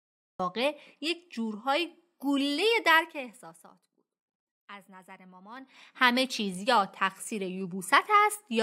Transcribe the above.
واقع یک جورهای گله درک احساسات بود. از نظر مامان همه چیز یا تقصیر یوبوست است